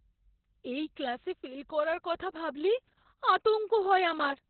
এই ক্লাসে ফেল করার কথা ভাবলেই আতঙ্ক হয় আমার!